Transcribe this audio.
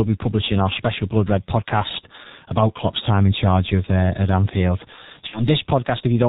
be publishing our special Blood Red podcast about Klopp's time in charge of uh, at Anfield. So, this podcast, if you don't